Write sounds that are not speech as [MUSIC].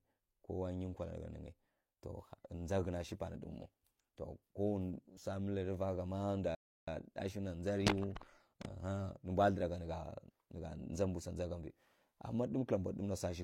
[UNINTELLIGIBLE] ndza ghǝna shi pa na ɗǝɗǝmǝ maw kowa swa mǝlairǝva gha má ndwa ɗa shiw na ndzarǝwu nǝ mbwa dlǝra gha nǝ gha ndza mbǝ swa ndza gha mbǝ ama má ɗǝɗǝmǝ kǝla mbwa ɗǝɗǝmǝ na swa shi